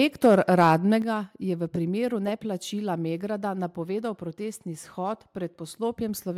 Direktor Radmega je v primeru neplačila Megrada napovedal protestni shod pred poslopjem